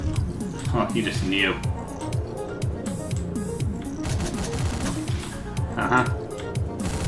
Oh, he just knew.